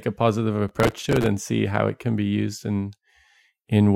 a positive approach to it and see how it can be used in in